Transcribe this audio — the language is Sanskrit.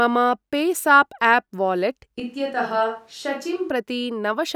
मम पेसाप् ऐप् वालेट् इत्यतः शचिं प्रति नवशतं